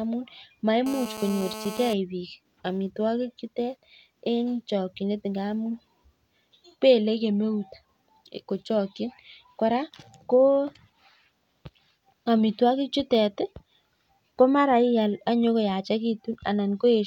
amun maimuch konyorchigei bik amitwogik chutet en chokyinet ngamun belei kemeut kochokyin kora ko amitwogik chuton ko mara ial ak konyo ko yachekitun anan koesio